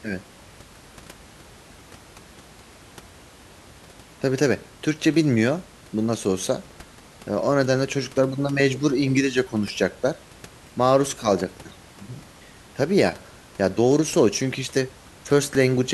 Evet. Tabii tabii. Türkçe bilmiyor. Bu nasıl olsa. E, O nedenle çocuklar bununla mecbur İngilizce konuşacaklar. Maruz kalacaklar. Tabii ya. Ya doğrusu o. Çünkü işte first language